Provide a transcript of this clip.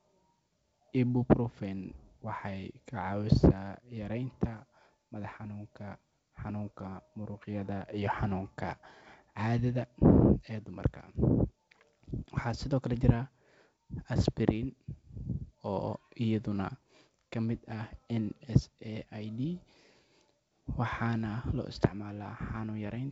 Ibuprofen waxay ka caawisaa yareynta madax xanuunka, xanuunka muruqyada, iyo xanuunka caadada ee dumarka. Waxaa sidoo kale jira aspirin, oo iyaduna ka mid ah NSAIDs, waxaana loo isticmaalaa xanuun yareynta,